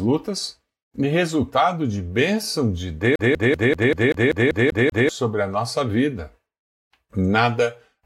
lutas e resultado de bênção de Deus sobre a nossa vida. Nada